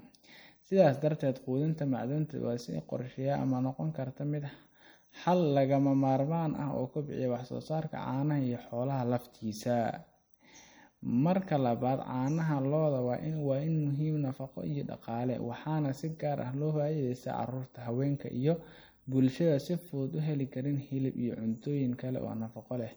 Sidaas darteed, quudinta macdanaha si la qorsheeyay ayaa noqon karta xal lagama maarmaan ah oo kobcinaya wax-soo-saarka caanaha iyo xoolaha laftiisa. Marka labaad, caanaha lo’da waa ilo muhiim u ah nafaqo iyo dhaqaale, waxaana si gaar ah uga faa’iideysta carruurta, haweenka, iyo bulshada aan si fudud u heli karin hilib ama cuntooyin kale oo nafaqo leh.